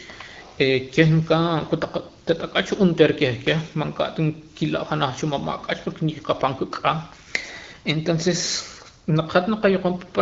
keh nkaa onteera kotaq ate't ak'ach keh onteera keh keh man ka'ta kila' junaj cha mama' ak'ach porque nkiqapam qa k'aa entoces naq hat naqayoqom pa